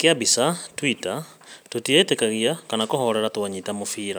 kĩa mbica, Twitter ‘’tũtieĩtĩkagia kana kũhorera twanyita mũbira’’